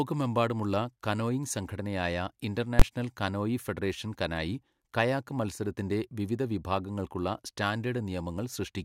ലോകമെമ്പാടുമുള്ള കനോയിംഗ് സംഘടനയായ international canoe federation, canoe, kayak മത്സരത്തിൻ്റെ വിവിധ വിഭാഗങ്ങൾക്കുള്ള സ്റ്റാൻഡേർഡ് നിയമങ്ങൾ സൃഷ്ടിക്കുന്നു.